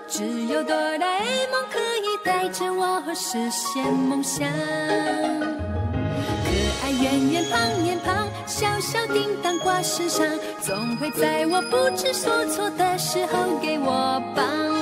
只有哆啦 A 梦可以带着我实现梦想。可爱圆圆胖脸庞，小小叮当挂身上，总会在我不知所措的时候给我帮忙。